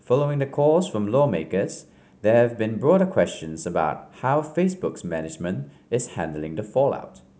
following the calls from lawmakers there have been broader questions about how Facebook's management is handling the fallout